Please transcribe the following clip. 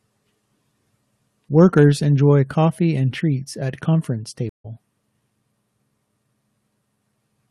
Workers enjoy coffee and treats at conference table.